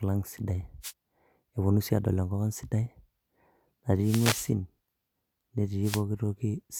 lang sidai eponu sii adol enkop ang sidai natii ing'uesin netii pokitoki